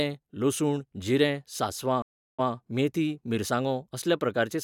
आलें, लसूण, जिरें, सांसवां, मेथी, मिरसांगो, असल्या प्रकारचें